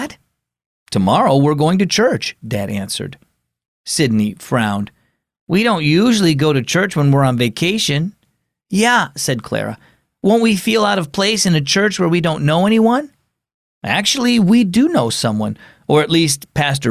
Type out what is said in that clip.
Tomorrow we're going to church, Dad answered. Sydney frowned. We don't usually go to church when we're on vacation. Yeah, said Clara. Won't we feel out of place in a church where we don't know anyone? Actually, we do know someone, or at least Pastor